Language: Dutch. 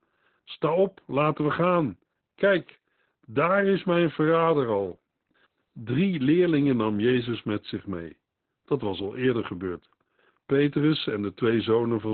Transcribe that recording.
Sta op, laten we gaan. Kijk, daar is mijn verrader al. Drie leerlingen nam Jezus met zich mee. Dat was al eerder gebeurd. Petrus en de twee zonen van